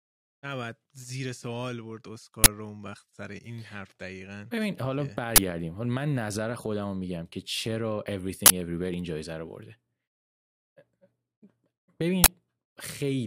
نباید زیر سوال برد اسکار رو اون وقت سر این حرف دقیقا ببین حالا برگردیم من نظر خودم رو میگم که چرا Everything Everywhere این جایزه رو برده ببین خیلی